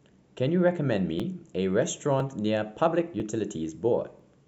can you recommend me a restaurant near Public Utilities Board